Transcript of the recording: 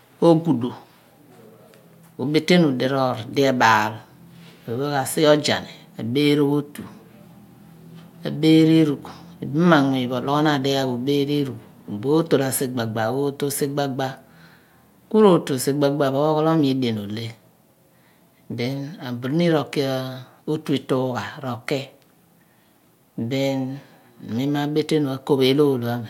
Ogudu, obetenu diror diebaal oyepho asighe ohani aberotu abereru ibama muny ologhonaan dighaagh obere rugh buo otol asigbagba otol sigbagba kui rotol sigbagba ogbolomi edien ole then abudien roki otu ituugha oki then mi mabetenu akop elool phani